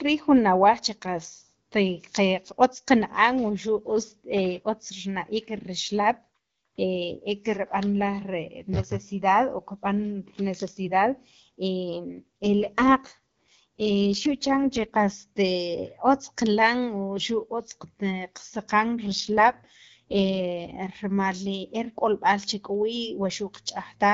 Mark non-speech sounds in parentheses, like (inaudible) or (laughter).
riij jun awaj che qast qe otzt qana'an wuxu' ust (hesitation) otz rina'iik rixalab' e kirb'an laj rinecesidad o kirb'an necesidad (hesitation) el aaq, (hesitation) xu' chan qast (hesitation) qilan xu' otz qasaqan rixalaab' (hesitation) rimal er k'olb'al che'el k'o wii', waxu' qach'ajtaj,